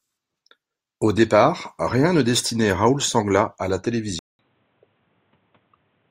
Au départ, rien ne destinait Raoul Sangla à la télévision.